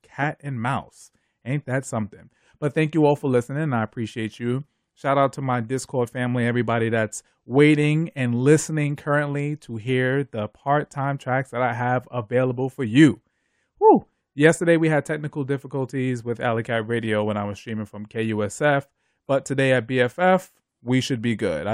cat and mouse. Ain't that something? But thank you all for listening. I appreciate you. Shout out to my Discord family, everybody that's waiting and listening currently to hear the part time tracks that I have available for you. Woo! Yesterday we had technical difficulties with Alley Cat Radio when I was streaming from KUSF, but today at BFF, we should be good. I